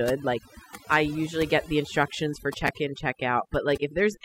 should. Like, I usually get the instructions for check in, check out. But like, if there's